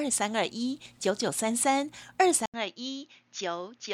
二三二一九九三三二三二一九九